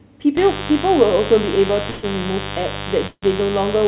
people will also be able to remove apps that they no longer want